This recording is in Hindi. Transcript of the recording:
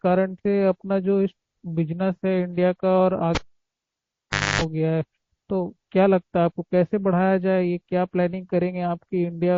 कारण से अपना जो इस बिजनेस है इंडिया का और आगे हो गया है तो क्या लगता है आपको कैसे बढ़ाया जाए ये क्या प्लानिंग करेंगे आपकी इंडिया